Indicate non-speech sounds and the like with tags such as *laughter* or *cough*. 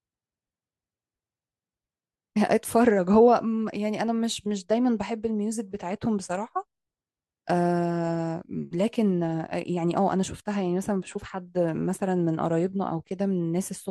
*laughs* اتفرج هو م- يعني انا مش مش دايما بحب الميوزك بتاعتهم بصراحه آه لكن آه، يعني اه انا شفتها يعني مثلا بشوف حد مثلا من قرايبنا او كده من الناس